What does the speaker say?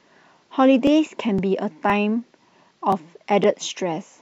holidays can be A time of added stress